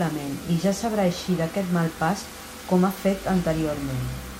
element, i ja sabrà eixir d'aquest mal pas com ha fet anteriorment.